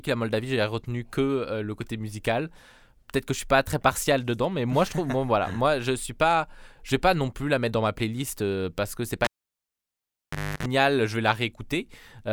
que la Moldavie, j'ai retenu que le côté musical peut-être que je suis pas très partial dedans, mais moi je trouve, bon voilà, moi je suis pas, je vais pas non plus la mettre dans ma playlist euh, parce que c'est pas géniale, je vais la réécouter.